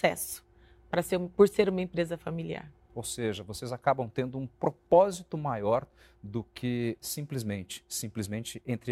sucesso para ser, por ser uma empresa familiar. Ou seja, vocês acabam tendo um propósito maior do que simplesmente, simplesmente entre